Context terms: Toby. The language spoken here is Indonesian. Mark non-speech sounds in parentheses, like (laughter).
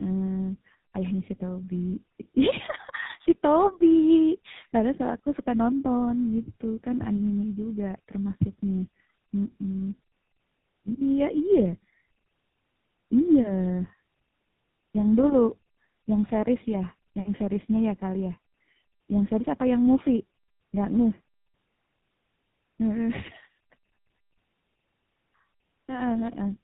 Heeh. Ayahnya si Toby. (laughs) Si Toby. Karena so- aku suka nonton gitu kan anime juga termasuknya. Mm-mm. Iya, iya, iya. Yang dulu, yang series ya, yang seriesnya ya kali ya. Yang series apa yang movie? Nggak ngeh. Heeh. Heeh, heeh,